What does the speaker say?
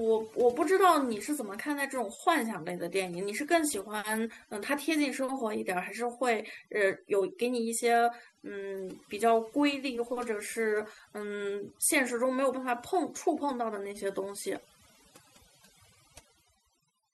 我不知道你是怎么看待这种幻想类的电影，你是更喜欢嗯它贴近生活一点儿，还是会呃有给你一些嗯比较瑰丽或者是嗯现实中没有办法碰触碰到的那些东西？